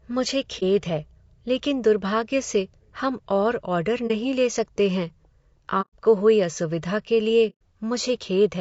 मुझे खेद है, लेकिन दुर्भाग्य से, हम और ऑर्डर नहीं ले सकते हैं। आपको हुई असुविधा के लिए मुझे खेद